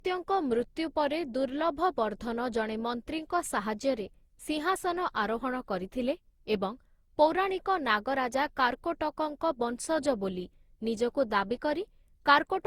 ମୃତ୍ୟୁ ପରେ ଦୁର୍ଲଭବର୍ଦ୍ଧନ ଜଣେ ମନ୍ତ୍ରୀଙ୍କ ସାହାଯ୍ୟରେ ସିଂହାସନ ଆରୋହଣ କରିଥିଲେ, ଏବଂ ପୌରାଣିକ ନାଗ ରାଜା କାର୍କୋଟକଙ୍କ ବଂଶଜ ବୋଲି ନିଜକୁ ଦାବିକରି କାର୍କୋଟ